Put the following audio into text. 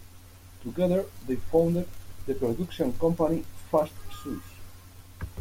Together, they founded the production company Fast Shoes.